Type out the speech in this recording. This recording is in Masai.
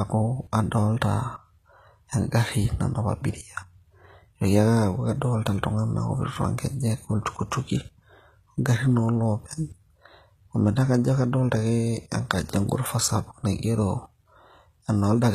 aaku adolta engarri nanap abiria nitoki ake aaku kadolta iltung'anak otii toonkejek oltukutuki ongarrin oolopeny ometaa kajo kadolta ake enkaji engurufa sapuk naigero enoldakitarini